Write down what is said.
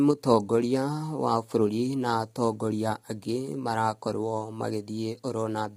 mũtongoria wa bũrũri na atongoria angĩ marakorwo magĩthiĩ oro na